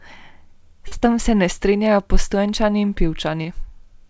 S tem se ne strinjajo Postojnčani in Pivčani.